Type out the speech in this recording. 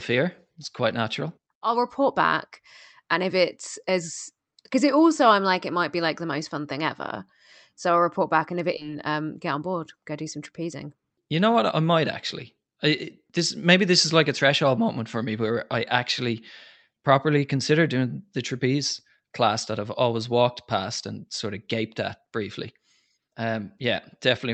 fear it's quite natural i'll report back and if it's as because it also i'm like it might be like the most fun thing ever so i'll report back and if it then um, get on board go do some trapezing you know what i might actually I, this maybe this is like a threshold moment for me where i actually properly consider doing the trapeze class that I've always walked past and sort of gaped at briefly. Um, yeah, definitely